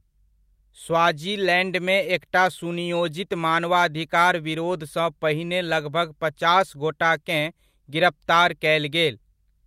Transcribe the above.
स्वाज़ीलैंडमे एकटा सुनियोजित मानवाधिकार विरोधसँ पहिने लगभग पचास गोटाकेँ गिरफ्तार कयल गेल।